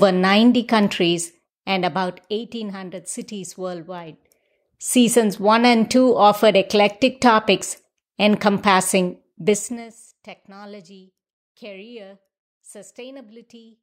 90 countries, and about 1800 cities worldwide. Seasons 1 and 2 offered eclectic topics encompassing business, technology, career, sustainability,